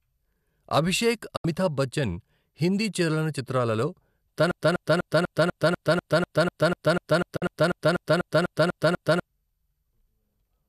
అభిషేక్ అమితాభ్ బచ్చన్ హిందీ చలనచిత్రాలలో తన